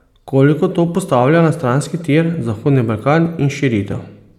Koliko to postavlja na stranski tir zahodni Balkan in širitev?